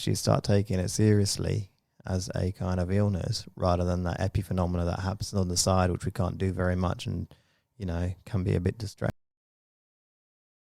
actually start taking it seriously as a kind of illness rather than that epiphenomena that happens on the side, which we can't do very much, and you know can be a bit distressing.